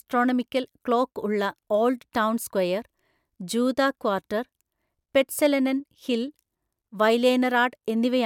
astronomical clock ഉള്ള old town square, ജൂത quarter, പെറ്റ്സലെനൻ ഹിൽ, വൈലേനറാഡ് എന്നിവയാണ്